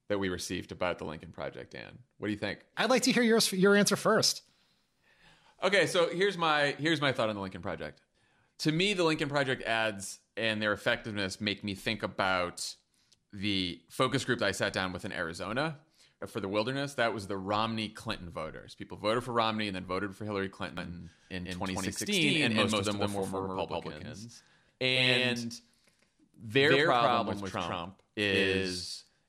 that we received about the Lincoln Project. Dan. what do you think? I'd like to hear yours, your answer first. Okay, so here's my here's my thought on the Lincoln Project. To me, the Lincoln Project ads and their effectiveness make me think about the focus group that I sat down with in Arizona for the wilderness. That was the Romney Clinton voters. People voted for Romney and then voted for Hillary Clinton in 2016, and most of them were former Republicans. And their problem with Trump is